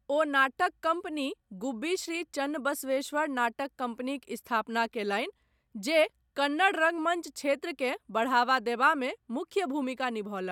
ओ नाटक कम्पनी गुब्बी श्री चन्नबसवेश्वर नाटक कम्पनीक स्थापना कयलनि जे कन्नड़ रङ्गमञ्च क्षेत्रकेँ बढ़ावा देबामे मुख्य भूमिका निभौलक।